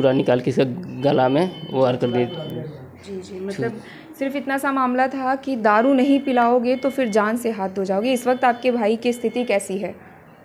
छुरा निकाल के गला में वार कर दिया मतलब सिर्फ इतना सा मामला था कि दारू नहीं पिलाओगे तो फिर जान से हाथ धो जाओगे इस वक्त आपके भाई की स्थिति कैसी है